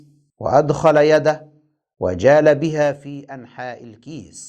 وادخل يده وجال بها في انحاء الكيس